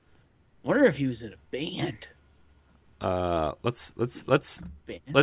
Wonder if he was in a band. Uh let's let's let's let's